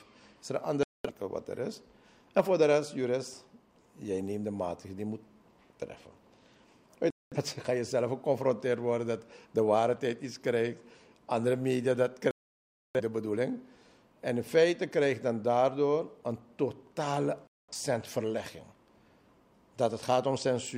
Het is een ander artikel wat er is. En voor de rest, jurist, jij neemt de maatregelen die moet treffen. Uiteraard ga je zelf ook geconfronteerd worden dat de waarheid iets krijgt. Andere media dat krijgen, de bedoeling. En in feite krijgt dan daardoor een totale accentverlegging. Dat het gaat om censuur,